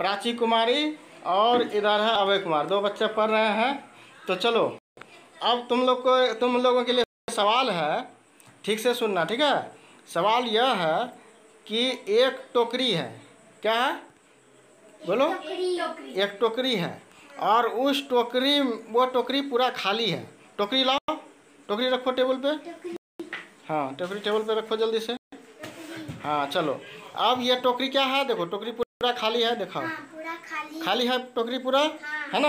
प्राची कुमारी और इधर है अभय कुमार दो बच्चे पढ़ रहे हैं तो चलो अब तुम लोग को तुम लोगों के लिए सवाल है ठीक से सुनना ठीक है सवाल यह है कि एक टोकरी है क्या है बोलो एक टोकरी है और उस टोकरी वो टोकरी पूरा खाली है टोकरी लाओ टोकरी रखो टेबल पे हाँ टोकरी टेबल पे रखो जल्दी से हाँ चलो अब ये टोकरी क्या है देखो टोकरी पूरा खाली है देखो हाँ, खाली खाली है टोकरी पूरा हाँ, है ना